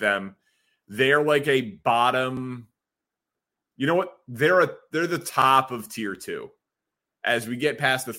them. They're like a bottom you know what? They're a, they're the top of tier two. As we get past the